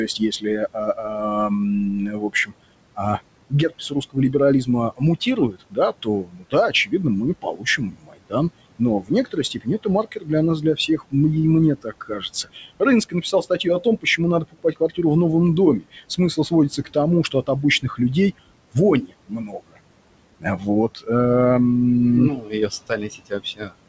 есть, если, а, а, в общем, а, герпес русского либерализма мутирует, да, то, ну да, очевидно, мы получим Майдан. Но в некоторой степени это маркер для нас, для всех, и мне так кажется. Рынский написал статью о том, почему надо покупать квартиру в новом доме. Смысл сводится к тому, что от обычных людей вони много. Вот. Эм... Ну, ее социальные сети вообще этим,